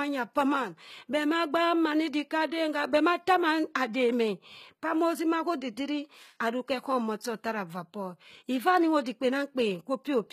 manya p'aman beh ma tah man idik khaden khaden. Beh ma tah man adem oh pa ama sima kha adidira aruk khe etomort chotara vaa pọr eh. Iffa aniong odik kpenangkpen kwo opybho